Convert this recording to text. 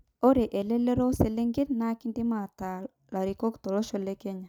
Ore elelero oselenken naa kidim ataa larikok tolosho le Kenya